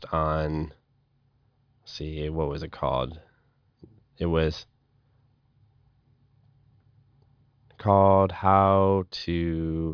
on, see, what was it called? It was called How to,